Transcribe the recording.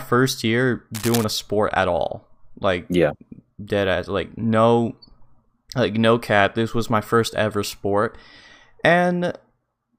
first year doing a sport at all. Like yeah, dead ass like no like no cap, this was my first ever sport. And